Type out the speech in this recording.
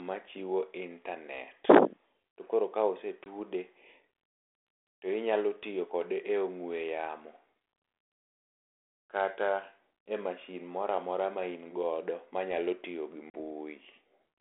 ma chiwo intanet. To koro ka osetude, to inyalo tiyo kode e ong'we yamo kata e masin mora mora ma in godo manyalo tiyo gi mbui.